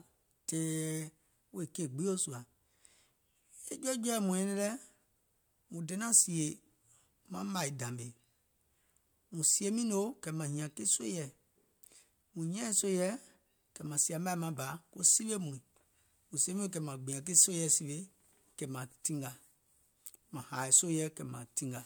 tɛ̀ɛ̀ wèè keì gbio sùȧ, e jɔɛ̀jɔɛ̀ɛ mùŋ nyɛnɛŋ lɛ̀, mùŋ donȧŋ sìè maŋ màì dàmèè mùŋ sìè miìŋ nòo kɛ̀ mȧŋ hìȧŋ ke sòìɛ, kɛ̀ maŋ sìȧ mȧì maŋ bȧ ko siwè muìŋ, mùŋ sìè miŋ noo kɛ̀ mȧŋ gbìȧŋ ke sòìɛ ko sìwè kɛ̀ mȧŋ tìngȧ mȧŋ hȧȧ sòìɛ kɛ̀ mȧŋ tìngȧ,